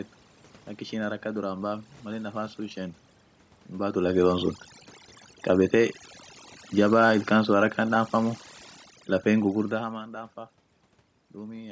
ak ishin haraka durra hin baan mal in afaan sun ishent himbaatu lakis won sun kabete, jaba ilkaan sun haraka hin daamfamu lafeen gugurda hama damfa, duumi